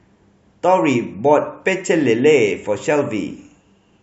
Torrie bought Pecel Lele for Shelvie